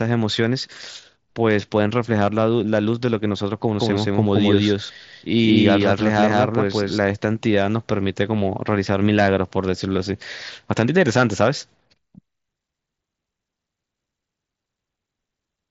emociones, pues pueden reflejar la, du- la luz de lo que nosotros conocemos como Dios. Y al reflejarla, pues la esta entidad nos permite como realizar milagros, por decirlo así. Bastante interesante, ¿sabes?